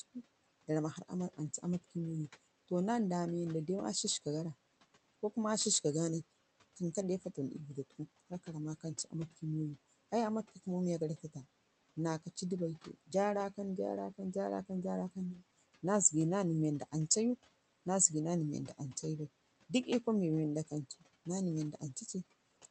ritusku da ramma, harr anch aama tuku ii muwi to naa ndaawa mii den aa shaskagara ko kuma aa shaska ga nai kəm ka dew fafawan ii vədda tuku harr ka ram ma kancu aama tuku ii muwi ai aama tuku kəmu miya gara titta naa kaci du bai jaa rakan, jaa rakan, jaa rakan naa zəgi, naa nən wanda anca iyu naa zəgi naa nən wanda an ca iyu bai dək ii kunu naa nən mii wanda anci iyu